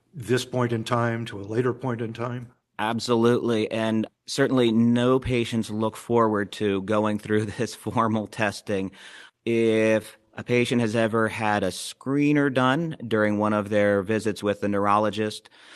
this point in time to a later point in time? Absolutely. And certainly no patients look forward to going through this formal testing. If a patient has ever had a screener done during one of their visits with a neurologist,